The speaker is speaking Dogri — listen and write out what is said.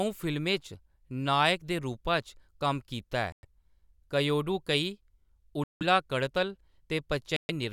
फिल्में च नायक दे रूपा च कम्म कीता ऐ : कयोडू कई, उल्ला कड़तल ते पचई